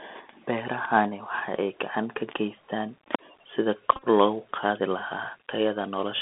Beerahani waxa ay gacan ka geystaan ??sidii kor loogu qaadi lahaa tayada nolosha.